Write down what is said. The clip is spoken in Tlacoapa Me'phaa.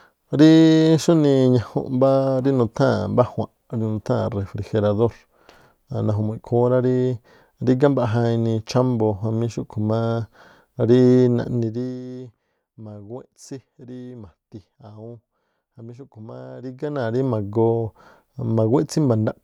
ríí xúnii ̱ñajunꞌ mbáá rí nutháa̱n mbá a̱jua̱nꞌ rí nutháa̱n refrigeradór. Naju̱mu̱ꞌ ikhúún rí gíꞌdoo mbaꞌja enii chámbo̱o̱ jamí xúꞌkhu̱ máá ríí- naꞌni- ríí ma̱gúwán eꞌtsí ríí ma̱ti awúún jamí xúꞌkhu̱ máá rígá náa̱ rí ma̱goo ma̱guéꞌsí mba̱ndakhoo